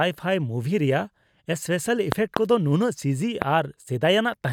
sci-fi movie ᱨᱮᱭᱟᱜ special effect ᱠᱚᱫᱚ ᱱᱩᱱᱟᱹᱜ ᱪᱤᱡᱤ ᱟᱨ ᱥᱮᱫᱟᱭᱟᱜ